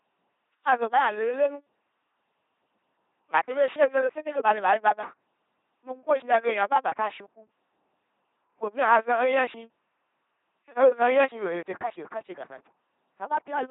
aza hon ɓa nyai lolo lonu, ɓato n wyei shna chalon, sai de ɓa lo ɓai ɓa ɓa, mii kwo shni dage nya ɓa ɓa ta shi kwun, kwo bmya ha zna ho nyi nya shnin, nza n ho zna ho nyi nya shni, ha gye ho che kashi ho ka che ge zado, to aɓa twu ho